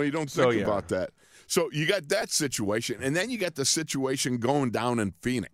you don't think so, yeah. about that. So you got that situation, and then you got the situation going down in Phoenix.